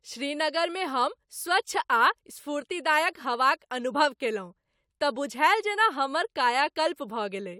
श्रीनगर में हम स्वच्छ आ स्फूर्तिदायक हवा क अनुभव केलहुँ त बुझाएल जेना हमर कायाकल्प भ गेलै।